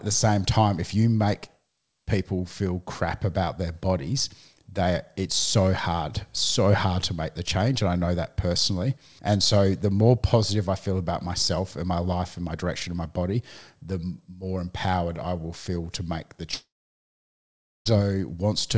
the same time, if you make people feel crap about their bodies, they it's so hard, so hard to make the change, and I know that personally. And so, the more positive I feel about myself and my life and my direction and my body, the more empowered I will feel to make the Lizzo wants